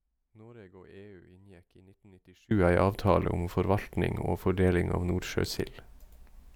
ei avtale om forvaltning og fordeling av nordsjøsild.